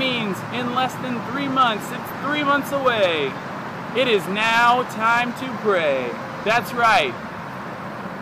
means in less than three months, it's three months away. It is now time to pray. That's right.